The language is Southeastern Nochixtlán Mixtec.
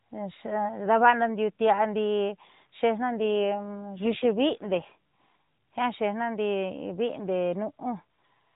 daava'ana la'a ndiuutia'a ndii xeéxna ndii yuuxi vi'inde jiaa xe'ejna ndii vi'inde nuu